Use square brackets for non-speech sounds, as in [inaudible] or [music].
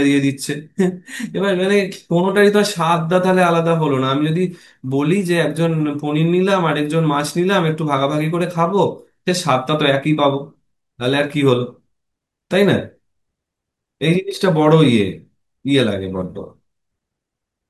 দিয়ে দিচ্ছে [laughs] এবার মানে কোনোটারই তো আর স্বাদটা তাহলে আলাদা হলো না আমি যদি বলি যে একজন পনির নিলাম আর একজন মাছ নিলাম একটু ভাগাভাগি করে খাবো সে স্বাদটা তো একই পাবো তাহলে আর কি হলো তাই না এই জিনিসটা বড় ইয়ে ইয়ে লাগে বড্ড